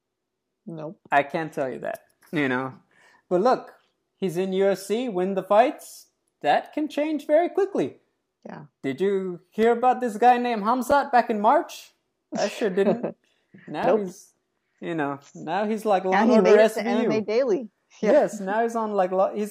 nope. I can't tell you that. You know, but look, he's in UFC, win the fights. That can change very quickly. Yeah. Did you hear about this guy named Hamzat back in March? I sure didn't. Now nope. he's, you know, now he's like Law and, and Order SVU. Anime Daily. Yes, now he's on like he's